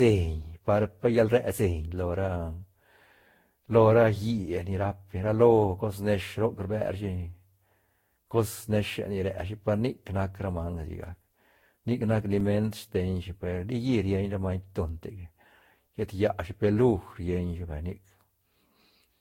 sein par pa llal re sein lo ra- lo ra híe ni rap beñ ra lo cos nesh roc rbe ra shi pa nic nac ra manga sigac nic nac liment steiñ shi per liyi rien ra manga ptut tega riet llashi deluj pe luj rien shi vay nic